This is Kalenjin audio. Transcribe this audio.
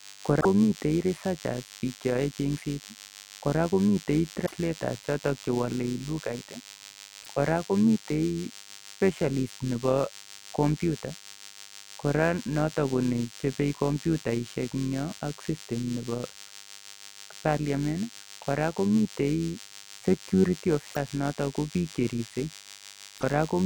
kora komitei researchers piik che yae cheng'set i, kora komitei translators chotok che wale lugait i. Kora komitei specialist nepo kompyutait , notok ko nechope komyutaishek eng' yo ak sistem nepo Parliament. Kora komitei Security officers notok ko piik che ripsei. Kora komi